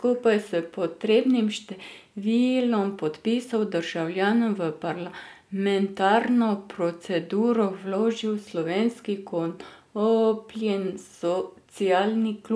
skupaj s potrebnim številom podpisov državljanov v parlamentarno proceduro vložil Slovenski konopljin socialni